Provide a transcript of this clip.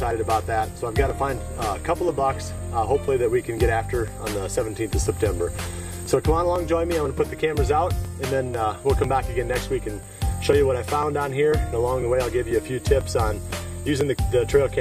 excited about that, so I've got to find uh, a couple of bucks, uh, hopefully, that we can get after on the 17th of September. So come on along, join me. I'm going to put the cameras out, and then uh, we'll come back again next week and show you what I found on here. And along the way, I'll give you a few tips on using the, the trail